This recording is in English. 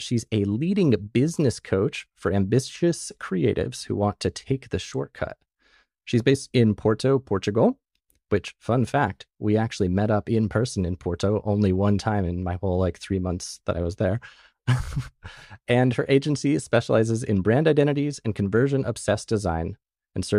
she's a leading business coach for ambitious creatives who want to take the shortcut. She's based in Porto, Portugal, which, fun fact, we actually met up in person in Porto only one time in my whole like three months that I was there. and her agency specializes in brand identities and conversion obsessed design and serves